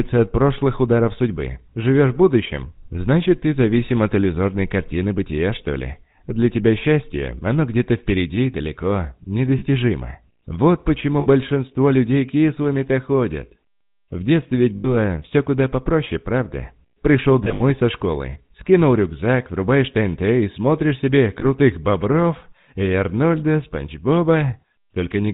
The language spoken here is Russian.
от прошлых ударов судьбы. Живешь будущим. Значит, ты зависим от иллюзорной картины бытия, что ли? Для тебя счастье, оно где-то впереди и далеко, недостижимо. Вот почему большинство людей кислыми-то ходят. В детстве ведь было все куда попроще, правда? Пришел домой со школы, скинул рюкзак, врубаешь ТНТ и смотришь себе крутых бобров и Арнольда, Спанч Боба, только не